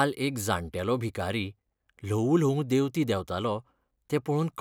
एक जाण्टेलो भिकारी ल्हवू ल्हवू देंवती देंवतालो तें पळोवन